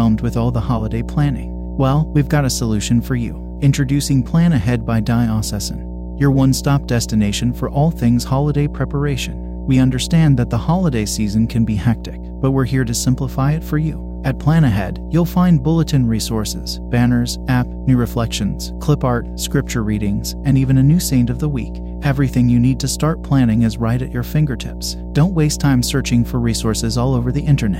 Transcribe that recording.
with all the holiday planning? Well, we've got a solution for you. Introducing Plan Ahead by Diocesan, your one stop destination for all things holiday preparation. We understand that the holiday season can be hectic, but we're here to simplify it for you. At Plan Ahead, you'll find bulletin resources, banners, app, new reflections, clip art, scripture readings, and even a new saint of the week. Everything you need to start planning is right at your fingertips. Don't waste time searching for resources all over the internet